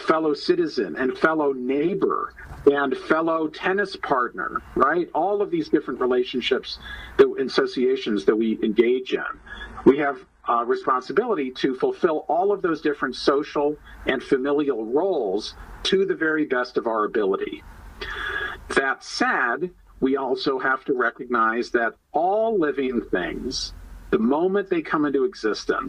fellow citizen and fellow neighbor and fellow tennis partner, right? All of these different relationships that, and associations that we engage in. We have a uh, responsibility to fulfill all of those different social and familial roles to the very best of our ability. That said, we also have to recognize that all living things, the moment they come into existence,